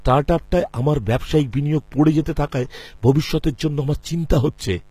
স্টার্টআপটায় আমার ব্যবসায়িক বিনিয়োগ পড়ে যেতে থাকায় ভবিষ্যতের জন্য আমার চিন্তা হচ্ছে।